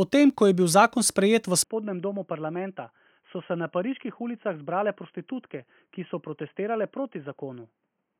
Potem ko je bil zakon sprejet v spodnjem domu parlamenta, so se na pariških ulicah zbrale prostitutke, ki so protestirale proti zakonu.